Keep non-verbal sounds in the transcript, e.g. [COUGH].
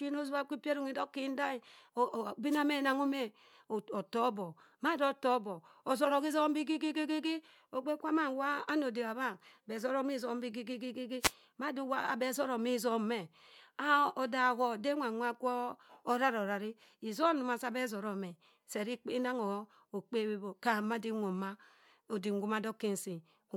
osubha kwi ipyerunghi ndok khi ntah e. Bina meh nanghum e. otto abok, mada otto obok, ozoro khi izong bii gigigigigi. ogbe kwa mann wa ana odik abhang, beh zoro khi isong bii gigigigi [UNINTELLIGIBLE] mada iwa beh soro mi isong meh odagho dey nwa-nwa kwo ararorari, isong ndoma sibeh soroh meh seh jii inangho okpebhi bii ham mada nning ma, adik ngwoma ndoki insi e.